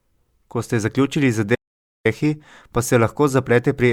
Ko ste zaključili z strehi, pa se lahko zaplete pri